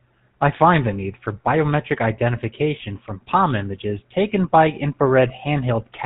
I find the need for biometric identification from palm images taken by infrared handheld